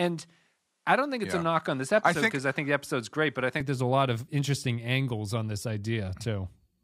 And I don't think it's Yeah. a knock on this episode because I think the episode's great, but I think there's a lot of interesting angles on this idea too.